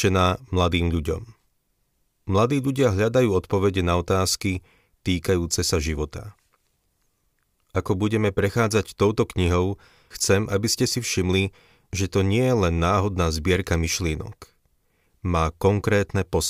určená mladým ľuďom. Mladí ľudia hľadajú odpovede na otázky týkajúce sa života. Ako budeme prechádzať touto knihou, chcem, aby ste si všimli, že to nie je len náhodná zbierka myšlienok. Má konkrétne